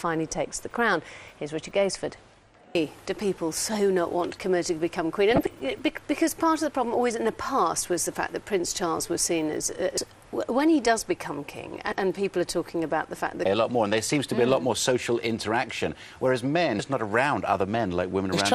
finally takes the crown. Here's Richard Gaisford do people so not want Camilla to become queen? And because part of the problem always in the past was the fact that Prince Charles was seen as... Uh, when he does become king, and people are talking about the fact that... A lot more, and there seems to be mm. a lot mm. more social interaction, whereas men, it's not around other men like women it's around...